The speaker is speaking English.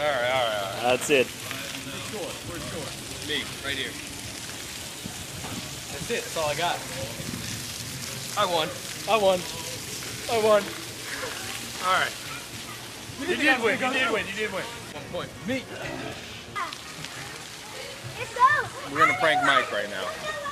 right, all right, all right. That's it. We're short. we Me, right here. That's it. That's all I got. I won. I won. I won. All right. You, you did win. You did win. You did win. One point. Me. We're gonna prank Mike right now.